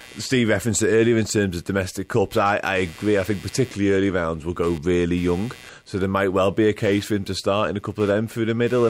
Steve referenced it earlier in terms of domestic cups. I, I agree. I think particularly early rounds will go really young. So there might well be a case for him to start in a couple of them through the middle.